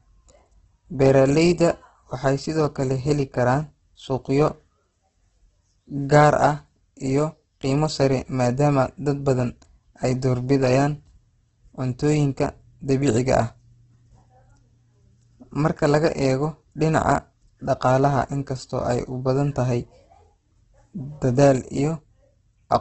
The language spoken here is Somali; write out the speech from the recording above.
Beeralayda waxay sidoo kale heli karaan suuqyo gaar ah iyo qiime sare maadaama dad badan ay doorbidayaan cuntooyinka dabiiciga ah. Marka laga eego dhinaca dhaqaalaha, inkastoo ay u baahan tahay dadaal iyo